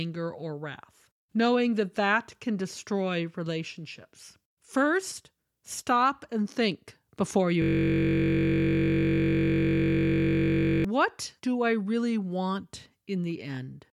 anger or wrath, knowing that that can destroy relationships. First, stop and think before you what do I really want in the end?